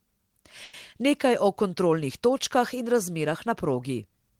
Nekaj o kontrolnih točkah in razmerah na progi.